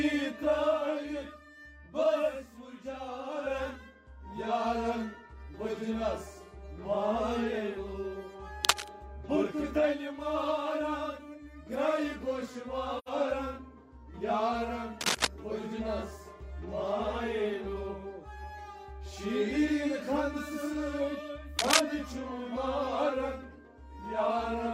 trayet baş vurcaren Yarın Bacınas Mayelu Burkıdeli maran Gay boş maran yarın Ucunaz mailu Şiir kansın Fadi çumarın Yarın